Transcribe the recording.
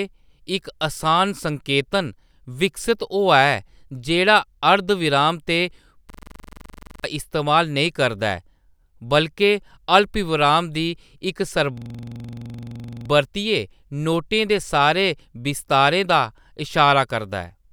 इक असान संकेतन विकसत होआ ऐ जेह्‌‌ड़ा अर्धविराम ते इस्तेमाल नेईं करदा ऐ, बल्के अल्पविराम दी इक सरबंधत बरतियै नोटें दे सारे विस्तारें दा इशारा करदा ऐ।